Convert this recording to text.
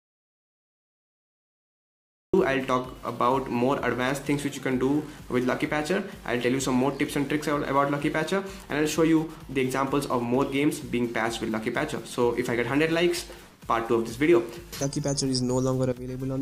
2 i'll talk about more advanced things which you can do with lucky patcher i'll tell you some more tips and tricks about lucky patcher and i'll show you the examples of more games being patched with lucky patcher so if i get 100 likes part 2 of this video. Lucky Patcher is no longer available on